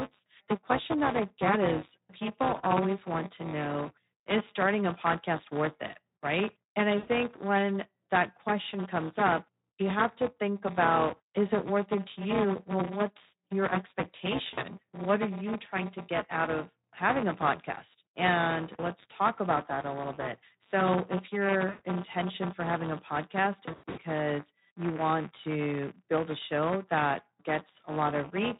notes. The question that I get is people always want to know is starting a podcast worth it? Right. And I think when that question comes up, you have to think about is it worth it to you? Well, what's your expectation? What are you trying to get out of having a podcast? And let's talk about that a little bit. So, if your intention for having a podcast is because you want to build a show that gets a lot of reach